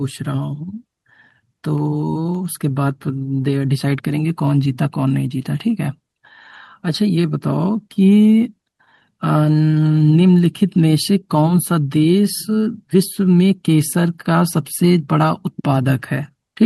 पूछ रहा हूँ तो उसके बाद डिसाइड करेंगे कौन जीता कौन नहीं जीता ठीक है अच्छा ये बताओ कि आ, निम्नलिखित में से कौन सा देश विश्व में केसर का सबसे बड़ा उत्पादक है